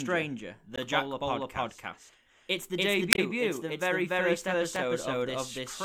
Stranger, the Bowler podcast. It's the debut, it's the very first episode of this